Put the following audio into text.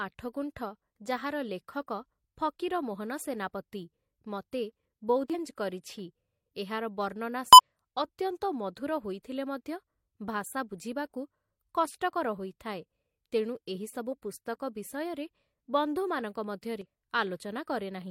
ଆଠଗୁଣ୍ଠ' ଯାହାର ଲେଖକ ଫକୀର ମୋହନ ସେନାପତି ମତେ ବୌଦ୍ଧିକ ଚ୍ୟାଲେଞ୍ଜ କରିଛି ଏହାର ବର୍ଣ୍ଣନା ଅତ୍ୟନ୍ତ ମଧୁର ହୋଇଥିଲେ ମଧ୍ୟ ଭାଷା ବୁଝିବାକୁ କଷ୍ଟକର ହୋଇଥାଏ ତେଣୁ ଏହିସବୁ ପୁସ୍ତକ ବିଷୟରେ ବନ୍ଧୁମାନଙ୍କ ମଧ୍ୟରେ ଆଲୋଚନା କରେ ନାହିଁ ।